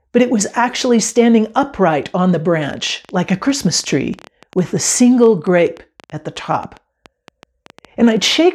but it was actually standing upright on the branch like a Christmas tree with a single grape at the top. And I'd shake